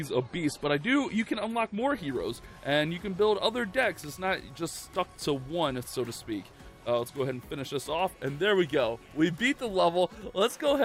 a beast. But I do, you can unlock more heroes, and you can build other decks. It's not just stuck to one, so to speak. Uh, let's go ahead and finish this off. And there we go. We beat the level. Let's go ahead